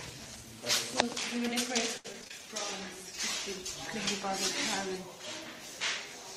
We were decorated with bronze. Couldn't be bothered carving.